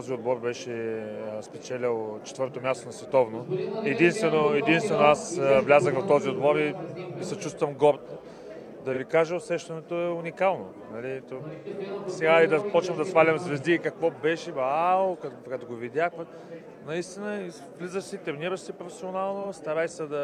този отбор беше спечелял четвърто място на световно. Единствено, единствено аз влязах в този отбор и, и се чувствам горд. Да ви кажа, усещането е уникално. Нали? То, сега и да почвам да свалям звезди и какво беше, ау, като, като го видях. Наистина, влизаш си, тренираш си професионално, старай се